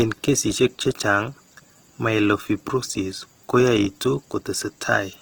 Eng' kesisiek chechang', myelofibrosis koyaitu kotesetai.